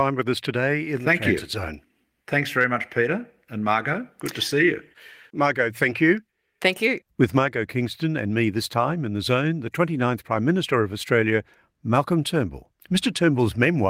time with us today in the thank Transit you. Zone. Thanks very much, Peter and Margo. Good to see you. Margo, thank you. Thank you. With Margo Kingston and me this time in the zone, the 29th Prime Minister of Australia, Malcolm Turnbull. Mr. Turnbull's memoir